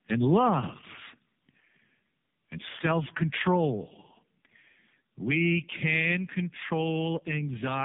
and love and self-control. We can control anxiety